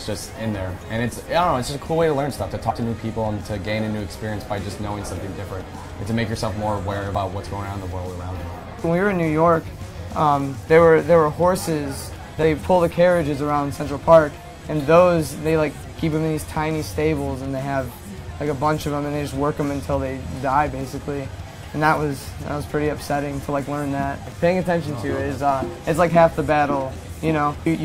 just in there. And it's I don't know, it's just a cool way to learn stuff, to talk to new people, and to gain a new experience by just knowing something different, and to make yourself more aware about what's going on in the world around you. When we were in New York, um, there were there were horses that they pull the carriages around Central Park, and those, they like keep them in these tiny stables and they have like a bunch of them and they just work them until they die basically. And that was, that was pretty upsetting to like learn that. Paying attention to is uh, it's like half the battle, you know. you